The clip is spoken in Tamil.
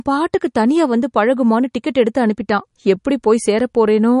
அவன்பாட்டுக்கு தனியா வந்து பழகுமான்னு டிக்கெட் எடுத்து அனுப்பிட்டான்... எப்டி போய் சேரப் போறேனோ?